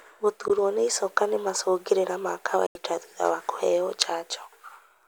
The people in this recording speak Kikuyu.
Gũturwo nĩ icoka nĩ macungĩrira ma kawainda thutha wa kũheo janjo.